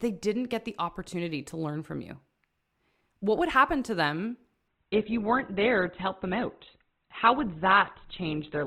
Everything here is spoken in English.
they didn't get the opportunity to learn from you. What would happen to them if you weren't there to help them out? How would that change their